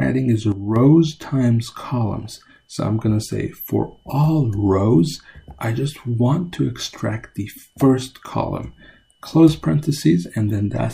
formatting is rows times columns. So I'm going to say for all rows, I just want to extract the first column, close parentheses, and then that's,